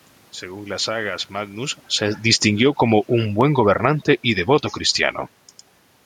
Según las sagas, Magnus se distinguió como un buen gobernante y devoto cristiano.